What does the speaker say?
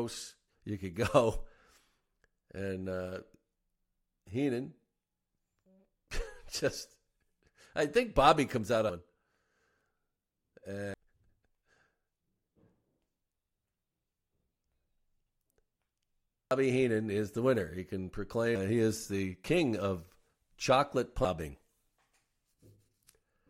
gross you could go. And uh, Heenan just I think Bobby comes out on one. And Bobby Heenan is the winner. He can proclaim he is the king of chocolate pumpkin bobbing.